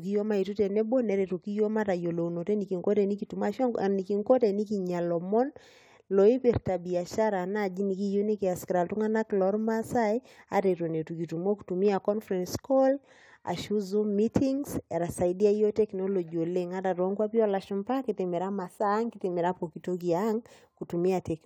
yiook maetu tenebo, neretoki yiook matayiolounoto enikinko tenikitum ashu enikinko tenikinya ilomon loipirta biashara naji nikiyieu nikias kira iltunganak lormaasae ata itu kitumo nikintumia conference call [c]s] ashu zoom meetings eisaidia yiook technology oleng . Ata too nkwpi olashumba kitimira masaa ang , kitimira pooki toki ang kutumia